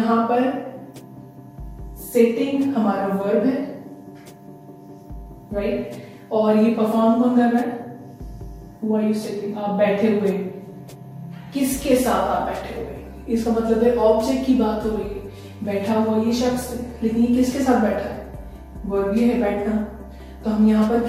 यहां पर sitting हमारा verb है right और ये परफॉर्म कौन कर रहा है who are you sitting आप बैठे हुए किसके साथ आप बैठे हुए इसका मतलब है ऑब्जेक्ट की बात हो रही है बैठा हुआ ये शख्स लेकिन ये किसके साथ बैठा है वर्ब ये है बैठना तो हम यहाँ पर